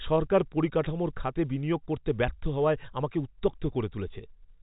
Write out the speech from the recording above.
সরকার পরিকাঠামোর খাতে বিনিয়োগ করতে ব্যর্থ হওয়ায় আমাকে উত্যক্ত করে তুলেছে।